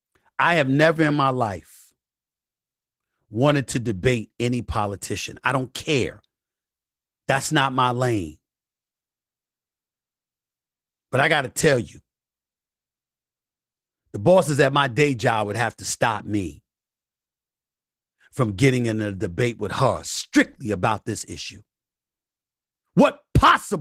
I have never in my life wanted to debate any politician. I don't care. That's not my lane. But I got to tell you, the bosses at my day job would have to stop me from getting in a debate with her strictly about this issue. What possible